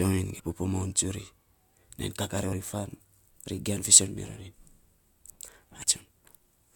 tsoiny pupu moun tsuri nai kakaa rori fan ri gian fiisen miror ya, tsun.